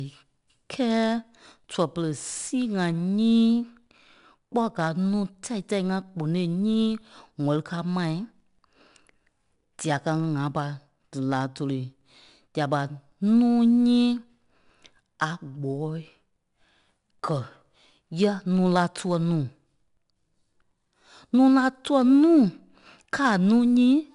Kɛ́ɛ tua pere sii ŋai nyíi kpɔ́ gáa núu tɛ̂i tɛi ŋa kponôi nyíi ŋ̀wɛli káa mai, dîa ká ŋí ŋâa pâ dí láa tólii. Dîa ɓa núu nyíi a gbɔ́ɔi kɛ̀ yɛ̂ɛ núu láa tuɛ nuu. Núu láa tuɛ nuu káa a núu nyíi